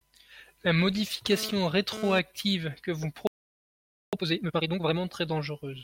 La modification rétroactive que vous proposez me paraît donc vraiment très dangereuse.